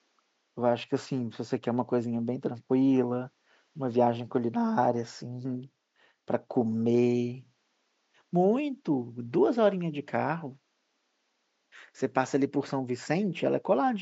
eu acho que assim, se você quer uma coisinha bem tranquila, uma viagem culinária, assim, para comer. Muito, duas horinhas de carro. Você passa ali por São Vicente, ela é coladinha